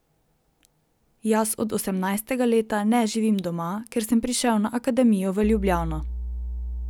Jaz od osemnajstega leta ne živim doma, ker sem prišel na Akademijo v Ljubljano.